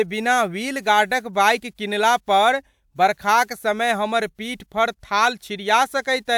बिना व्हील गार्डक बाइक किनला पर बरखाक समय हमर पीठ पर थाल छिड़िया सकैत